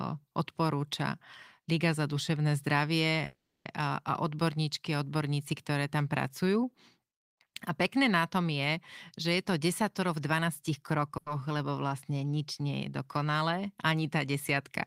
odporúča Liga za duševné zdravie a, a odborníčky, odborníci, ktoré tam pracujú. A pekné na tom je, že je to desatoro v 12 krokoch, lebo vlastne nič nie je dokonalé, ani tá desiatka.